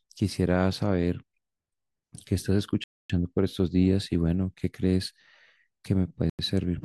Quisiera saber ¿Qué estás escuchando por estos días? Y bueno, ¿qué crees que me puede servir